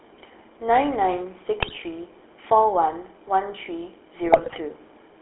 nine nine six three four one one three zero two